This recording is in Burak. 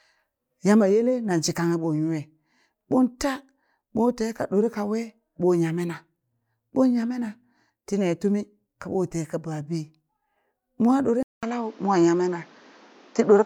Yamma yele nanshi kanghe ɓon nwe ɓon ta ɓo teka ɗore ka we ɓo nyamena, ɓon yamena tine tumi kaɓo take babi mwa ɗoren kalau mo yame na ti ɗore